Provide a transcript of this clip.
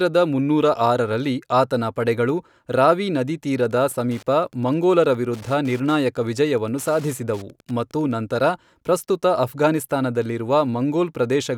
ಮುನ್ನೂರ ಆರರಲ್ಲಿ, ಆತನ ಪಡೆಗಳು, ರಾವಿ ನದಿತೀರದ ಸಮೀಪ ಮಂಗೋಲರ ವಿರುದ್ಧ ನಿರ್ಣಾಯಕ ವಿಜಯವನ್ನು ಸಾಧಿಸಿದವು ಮತ್ತು ನಂತರ ಪ್ರಸ್ತುತ ಅಫ್ಘಾನಿಸ್ತಾನದಲ್ಲಿರುವ ಮಂಗೋಲ್ ಪ್ರದೇಶಗಳನ್ನು